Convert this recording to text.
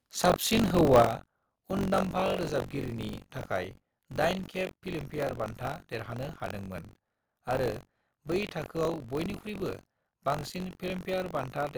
साबसिन हौवा उनदाम्फा रोजाबगिरिनि थाखाय 8 खेब फिल्मफेयार बान्था देरहानो हादोंमोन आरो बै थाखोआव बयनिख्रुयबो बांसिन फिल्मफेयार बान्था